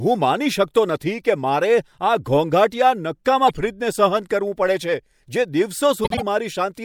હું માની શકતો નથી કે મારે આ ઘોંઘાટીયા, નકામા ફ્રિજને સહન કરવું પડે છે, જે દિવસો મારી શાંતિને